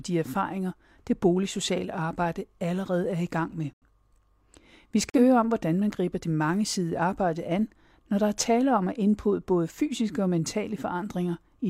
de erfaringer, det boligsociale arbejde allerede er i gang med. Vi skal høre om, hvordan man griber det mangesidede arbejde an, når der er tale om at indpode både fysiske og mentale forandringer i